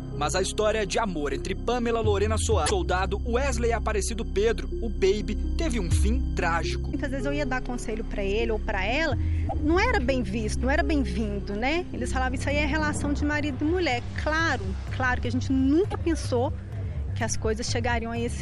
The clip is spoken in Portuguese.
Mas a história de amor entre Pamela Lorena Soares soldado Wesley Aparecido Pedro, o Baby, teve um fim trágico. Muitas vezes eu ia dar conselho para ele ou para ela, não era bem visto, não era bem-vindo, né? Eles falavam isso aí é relação de marido e mulher. Claro, claro que a gente nunca pensou que as coisas chegariam a esse